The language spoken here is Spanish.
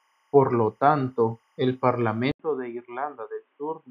Por lo tanto, el Parlamento de Irlanda del Sur